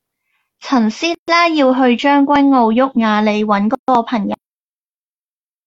陳師奶要去將軍澳毓雅里搵個朋友